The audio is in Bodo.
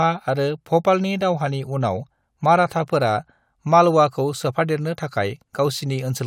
आरो भ'पालनि दावहानि उनाव माराटाफोरा मालवाखौ सोफादेरनो थाखाय गावसिनि